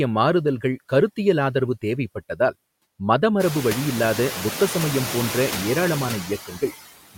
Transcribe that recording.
மாறுதல்கள் கருத்தியல் ஆதரவு தேவைப்பட்டதால் மத மரபு வழியில்லாத புத்த சமயம் போன்ற ஏராளமான இயக்கங்கள்